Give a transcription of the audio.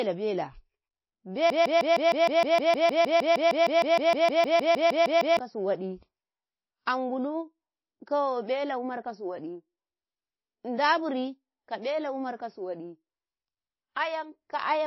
bela-bela bela markasu waɗi angulu ka belawi markasu waɗi dabiri ka belawi markasu waɗi ayam ka